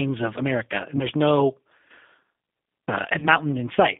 of america and there's no uh, mountain in sight